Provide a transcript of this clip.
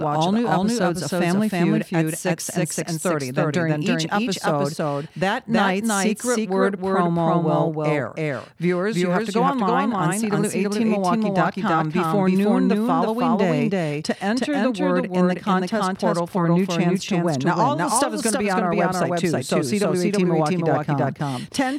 watch the all new episodes of Family Feud at six and six thirty. Then during each episode, that night's secret word promo will air. Viewers, you have to go online on CW18Milwaukee.com before noon the following day to enter the word in the contest portal for a new chance to win. Now, all the stuff is going to be on our website too. So, CW18Milwaukee.com.